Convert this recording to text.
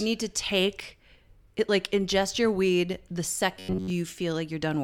need to take it, like, ingest your weed the second you feel like you're done